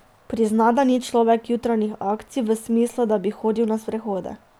Prizna, da ni človek jutranjih akcij v smislu, da bi hodil na sprehode.